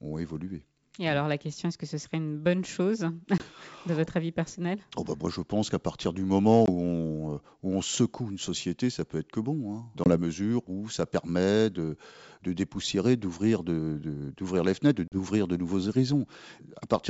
ont évolué. Et alors la question, est-ce que ce serait une bonne chose de votre avis personnel oh bah Moi je pense qu'à partir du moment où on, on, secoue une société, ça peut être que bon, hein. dans mesure où ça permet de, de dépoussiérer, d'ouvrir de, d'ouvrir les fenêtres, d'ouvrir de nouveaux horizons. À partir